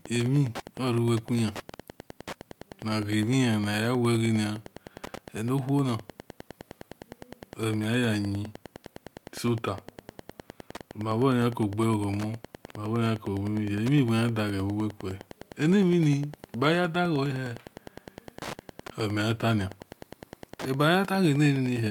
oru-wel kui lan na ghe bhi an na ya wel ghe niu eno khuo no oli mel yan ya yin so tu ma bhok yan ko gbelo gho mon mobholo yan ko yin emhi wel yan daghe bhu-bveikuele enemhini baya daghole he oli mel yan tania ebayadoghe nemhi he